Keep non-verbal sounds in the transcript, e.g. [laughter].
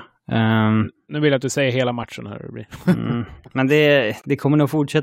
Um, nu vill jag att du säger hela matchen här, Ruby. [laughs] mm, men det, det kommer nog fortsätta